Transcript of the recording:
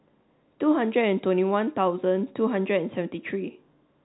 two hundred and twenty one thousand two hundred and seventy three